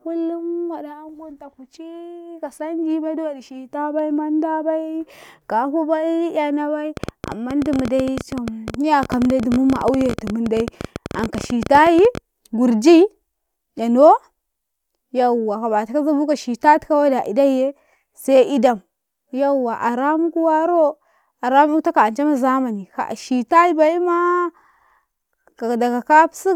kullun waɗa an gunta kucii ka sanjibai do wodi shitabai, manda bai kafi bai 'yanabai amman dumu dai ma auye tumun dai anka shitayi, gurjiyi, 'yano, yawwa ka bata ka zabuka shita tuka wadi a idaiye se idam yawwa aram kuwa ro, aram eutaka anca ma zamani ka shita baima ka daga kafi